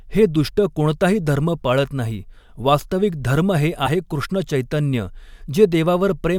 हे दुष्ट कोणताही धर्म पाळत नाही वास्तविक धर्म हे आहे कृष्ण चैतन्य जे देवावर प्रेम